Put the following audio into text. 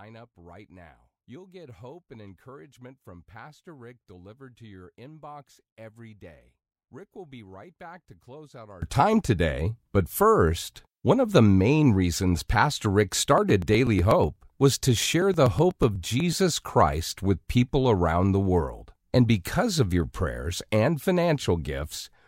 up right now. You'll get hope and encouragement from Pastor Rick delivered to your inbox every day. Rick will be right back to close out our time today, but first, one of the main reasons Pastor Rick started Daily Hope was to share the hope of Jesus Christ with people around the world. And because of your prayers and financial gifts,